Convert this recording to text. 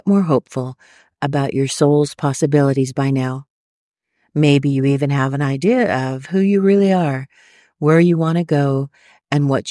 more hopeful about your soul's possibilities by now. Maybe you even have an idea of who you really are, where you want to go, and what